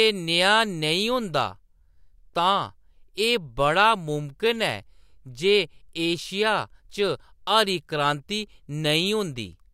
नेहा नेईं होंदा तां एह्‌‌ बड़ा मुमकन ऐ जे एशिया च हरी क्रांति नेईं होंदी।